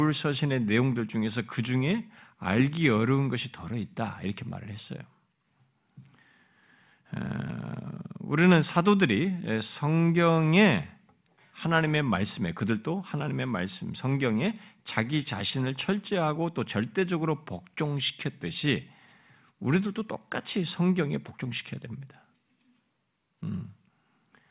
서신의 내용들 중에서 그 중에 알기 어려운 것이 덜어 있다. 이렇게 말을 했어요. 우리는 사도들이 성경에 하나님의 말씀에 그들도 하나님의 말씀 성경에 자기 자신을 철저하고 또 절대적으로 복종시켰듯이 우리들도 똑같이 성경에 복종시켜야 됩니다. 음.